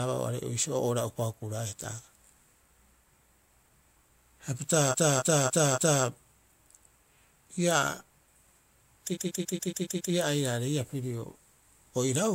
are iisio ora'upa hukuraeaa. Hapita ia ia airaareiia pirio bo